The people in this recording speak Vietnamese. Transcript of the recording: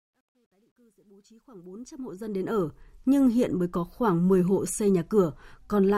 các khu tái định cư sẽ bố trí khoảng 400 hộ dân đến ở, nhưng hiện mới có khoảng 10 hộ xây nhà cửa, còn